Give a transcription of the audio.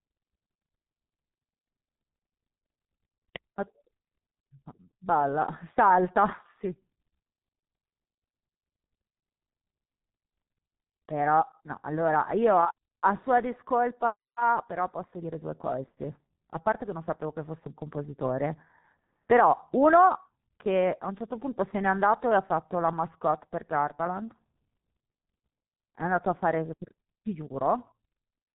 Ma- Balla, salta, sì. Però, no, allora io a, a sua discolpa, però posso dire due cose. A parte che non sapevo che fosse un compositore, però uno che a un certo punto se n'è andato e ha fatto la mascotte per Gardaland, è andato a fare, ti giuro,